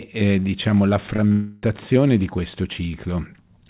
eh, diciamo, la frammentazione di questo ciclo